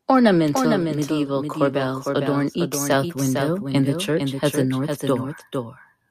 Ornamental medieval corbels adorn each south window and the church has a north door.